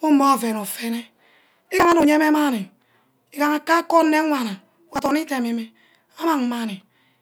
imor ouen ufene igaha nnu yeme manni ugaha kake enewana adorn idemime au mang manni